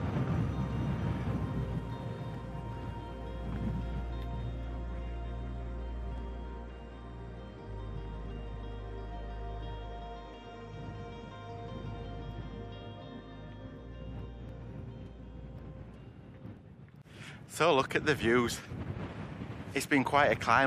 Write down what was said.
So look at the views. It's been quite a climb,